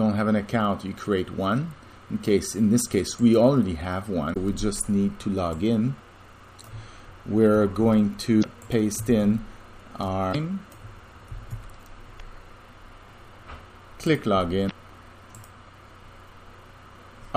don't have an account, you create one. In case, in this case, we already have one, we just need to log in. We're going to paste in our username, click login,